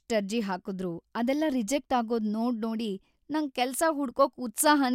ಎಷ್ಟ್ ಅರ್ಜಿ ಹಾಕುದ್ರೂ ಅದೆಲ್ಲ ರಿಜೆಕ್ಟ್ ಆಗೋದ್‌ ನೋಡ್ನೋಡಿ ನಂಗ್‌ ಕೆಲ್ಸ ಹುಡ್ಕೊಕ್ ಉತ್ಸಾಹನೇ